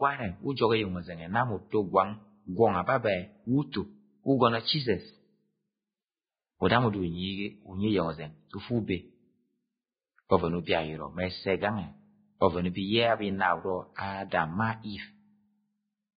wave, ujọk eyeng ọzeng ẹnamọ uto gwang gwong ababẹ wu uto wu ugọnọ Jizes udamọ uda unyi eyeng ozeng sẹ gangẹ Ọvẹn ubi yẹ abẹ inawọrọ Adam ma Eve